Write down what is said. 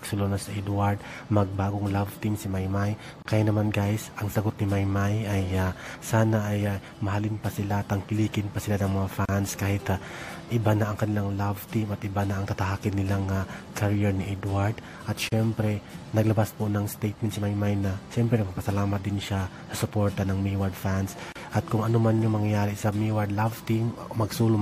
magsulo na si Edward, magbagong love team si Maymay. Kaya naman guys, ang sagot ni Maymay ay uh, sana ay uh, mahalin pa sila, tangkilikin pa sila ng mga fans kahit uh, iba na ang kanilang love team at iba na ang tatahakin nilang uh, career ni Edward. At syempre, naglabas po ng statement si Maymay na syempre nagpapasalamat din siya sa suporta ng Mayward fans. At kung ano man yung mangyayari sa Mayward love team, magsulo